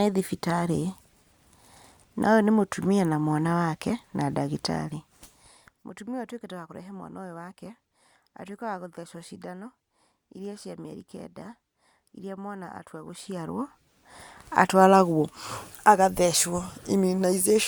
nĩ thibitarĩ, no yũ nĩ mũtumia na mwana wake na ndagĩtarĩ, mũtumia ũyũ atuĩkĩte wa kũrehe mwana ũyũ wake, atuĩke wa gũthecwo cindano, iria cia mĩeri kenda, iria mwana atua gũciarwo, atwaragwo agathecwo immunization,